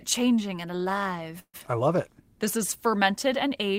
changing and alive. I love it. This is fermented and